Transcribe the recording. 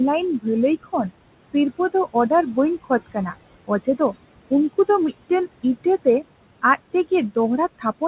online ᱵᱷᱟᱹᱞᱟᱹᱭ ᱠᱷᱚᱱ ᱥᱤᱨᱯᱟᱹ ᱫᱚ ᱚᱨᱰᱟᱨ ᱵᱟᱹᱧ ᱠᱷᱚᱡ ᱠᱟᱱᱟ ᱚᱡᱮᱫᱚ ᱩᱱᱠᱩ ᱫᱚ ᱢᱤᱫᱴᱟᱝ ᱤᱴᱟᱹᱛᱮ ᱟᱡᱛᱮᱜᱮ ᱫᱚᱲᱦᱟ ᱛᱷᱟᱯᱚᱱ